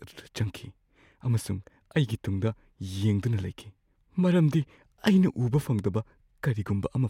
ꯑꯗꯨꯗ ꯆꯪꯈꯤ, ꯑꯃꯁꯨꯡ ꯑꯩꯒꯤ ꯇꯨꯡꯗ ꯌꯦꯡꯗꯨꯅ ꯂꯩꯈꯤ ꯃꯔꯝꯗꯤ ꯑꯩꯅ ꯎꯕ ꯐꯪꯗꯕ ꯀꯔꯤꯒꯨꯝꯕ ꯑꯃ